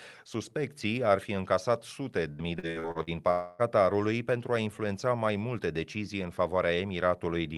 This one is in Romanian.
Suspecții ar fi încasat sute de mii de euro din partea Qatarului pentru a influența mai multe decizii în favoarea Emiratului din